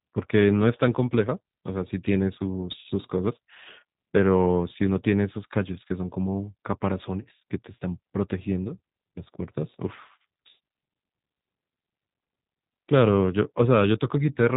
Porque no es tan compleja, o sea, sí tiene sus, sus cosas, pero si uno tiene esos callos que son como caparazones que te están protegiendo las cuerdas, uff. Claro, yo, o sea, yo toco guitarra